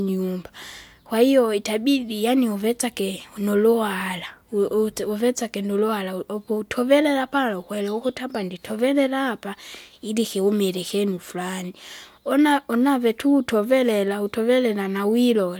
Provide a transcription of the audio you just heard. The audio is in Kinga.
ilinyumba. Kwahiyo kwahiyo itabidi yaani uvetsake unuluhara, u- use- uvetsage nuluhara upu utoverela pala ukweri ukuti apa nditoverela apa, ili kiumile ikinu frani, una- unave tu toverela utovere nanawirola